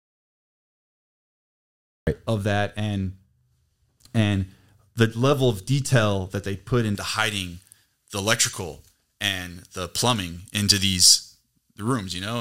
right? Of that and and the level of detail that they put into hiding the electrical and the plumbing into these rooms, you know,